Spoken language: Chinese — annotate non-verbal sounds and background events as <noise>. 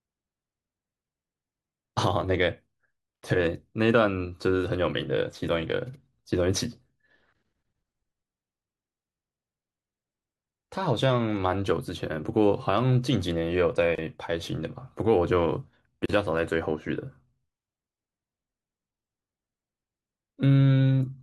<laughs> 哦，那个，对，那一段就是很有名的其中一个，其中一集。它好像蛮久之前，不过好像近几年也有在拍新的吧，不过我就比较少在追后续的。嗯，